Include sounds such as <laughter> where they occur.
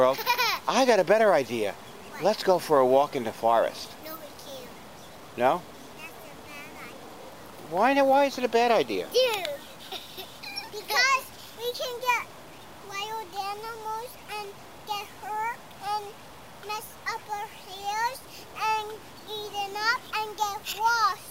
World? <laughs> I got a better idea. What? Let's go for a walk in the forest. No, we can't. No? That's a bad idea. Why, why is it a bad idea? Dude.